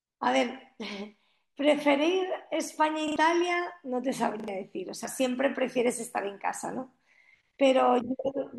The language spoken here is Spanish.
a ver, preferir España e Italia, no te sabría decir. O sea, siempre prefieres estar en casa, ¿no? Pero yo